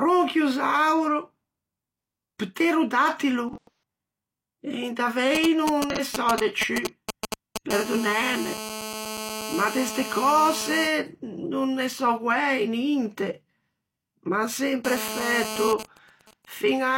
Bronchiosauro, Pterodattilo, e in davei no ne sò de ciù perdonnæme, ma de ste cöse no ne sò guæi ninte, m'an sempre fæto fiña